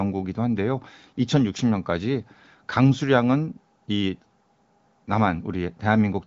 연구기도 한데요. 2060년까지 강수량은 이 남한 우리 대한민국